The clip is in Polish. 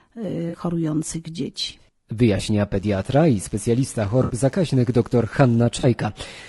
chorujących dzieci. Wyjaśnia pediatra i specjalista chorób zakaźnych dr Hanna Czajka.